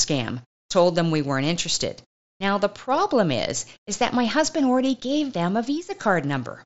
scam, told them we weren't interested. Now, the problem is, is that my husband already gave them a Visa card number.